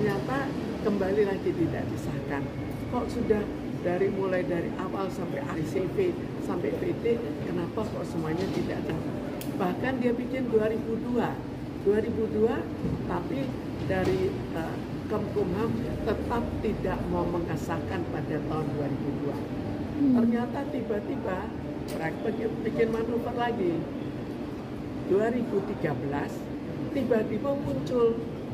Ternyata kembali lagi tidak disahkan. Kok sudah dari mulai dari awal sampai akhir CV sampai PT kenapa kok semuanya tidak bahkan dia bikin 2002 2002 tapi dari uh, eh, Kemkumham tetap tidak mau mengesahkan pada tahun 2002 hmm. ternyata tiba-tiba bikin manuver lagi 2013 tiba-tiba muncul